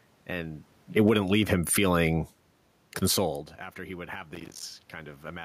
and it wouldn't leave him feeling consoled after he would have these kind of